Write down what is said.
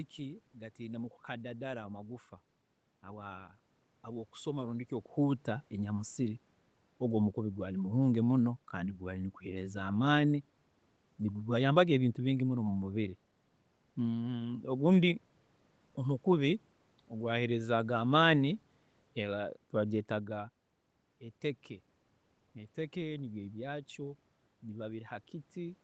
ki gataine kukadadara amagufwa habwa habwokusoma rundi ki kuhuuta enyamusiri, ogu omukubi gwaari mulungi muno kandi gaaheerezaaga amaani, gwayambaga ebintu bingi mumubiri. Ogundi omukubi ogwa'herezaaga amaani bagyeetaga eteke. Eteke nibyo ebyaakyo nibiba biri hakiti,